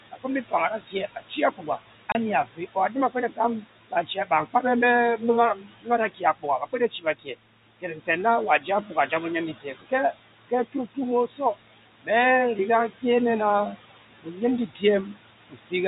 oshwan ke ntu ntu mho aswor boyen latem bo pele